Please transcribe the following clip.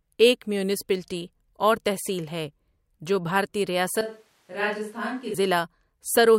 ایک میونسپلٹی اور تحصیل ہے جو بھارتی ریاست راجستھان کے ضلع سروہی